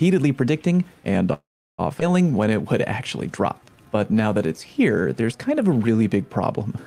repeatedly predicting and often failing when it would actually drop. But now that it's here, there's kind of a really big problem.